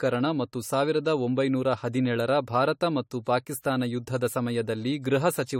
ಮತ್ತು ಸಾವಿರದ ಒಂಬೈನೂರ ಹದಿನೇಳರ ಭಾರತ ಮತ್ತು ಪಾಕಿಸ್ತಾನ ಯುದ್ಧದ ಸಮಯದಲ್ಲಿ ಗೃಹ